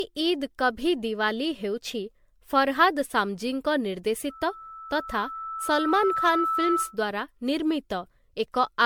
ଇଦ୍ କଭି ଦିୱାଲୀ ହେଉଛି ଫରହାଦ୍ ସାମଜୀଙ୍କ ନିର୍ଦ୍ଦେଶିତ ତଥା ସଲମାନ ଖାନ୍ ଫିଲ୍ମସ୍ ଦ୍ୱାରା ନିର୍ମିତ ଏକ